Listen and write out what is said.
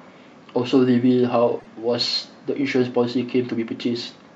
also revealed how was the insurance policies came to be purchased